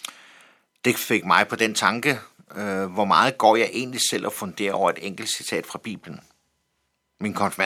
Det fik mig på den tanke, øh, hvor meget går jeg egentlig selv at fundere over et enkelt citat fra Bibelen. Min konfirmand